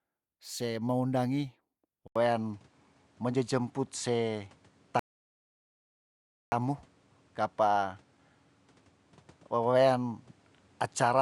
se meundangi wewean mejejemput se tamu ka apa wewean acara